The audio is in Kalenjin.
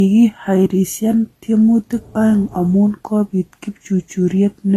Kogihairisyan tiemutik aeng amu kobiit kipchurchuriet